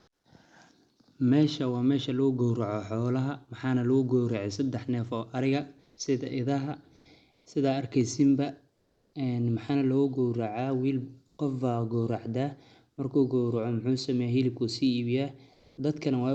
Meshaa wa meshi ku guurco holax maxalaga ku guurceyey saddex neef oo ariga sida idaaha, sidaa arkaysi mba, en maxaan lagugu guuraceyey wiil qof waa ugu guuracda ah. Markuu guurco muxuu sameeyey hilib kuu sii iibyay dadkaan way